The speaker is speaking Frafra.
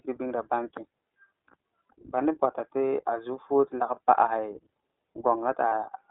ligeri biŋera banki, ba boti a zuo foote lagum pa'asɛ gɔŋɔ la ti